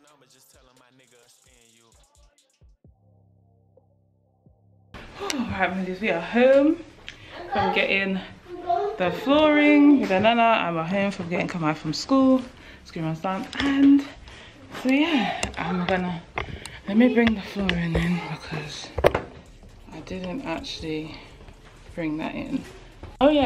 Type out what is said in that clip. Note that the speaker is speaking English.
Alright, ladies. we are home from getting the flooring with Nana I'm at home from getting come out from school. School and stand and so yeah, I'm gonna let me bring the flooring in because I didn't actually bring that in. Oh yeah,